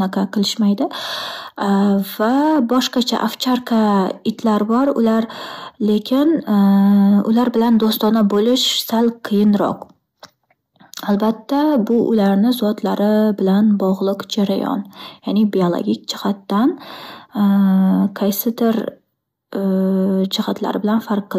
unaqa qilishmaydi va boshqacha avcharka itlar bor. Ular lekin ular bilan do'stona bo'lish sal qiyinroq. Albatta bu ularni zotlari bilan bog'liq jarayon. Ya'ni biologik jihatdan qaysidir jihatlari bilan farq